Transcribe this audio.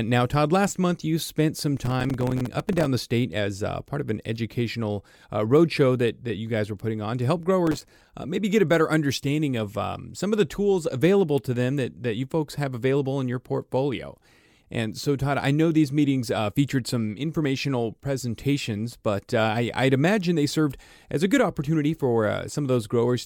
now, Todd, last month you spent some time going up and down the state as uh, part of an educational uh, roadshow that, that you guys were putting on to help growers uh, maybe get a better understanding of um, some of the tools available to them that, that you folks have available in your portfolio. And so, Todd, I know these meetings uh, featured some informational presentations, but uh, I, would imagine they served as a good opportunity for uh, some of those growers